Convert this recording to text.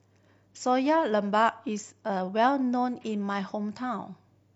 sayur is a well known in my hometown